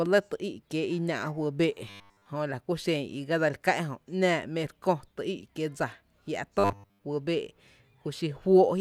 lɇ tý í’ kiee’ i náá’ fyy bee’ jö la kú xen i ga dse lí ká’n jö ‘náá mi’ re kö tý í’ kié’ dsa jia’töö juyy bee’, kuxi juóó’